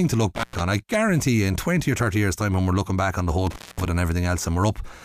to look on. I guarantee you in twenty or thirty years' time when we're looking back on the whole and everything else and we're up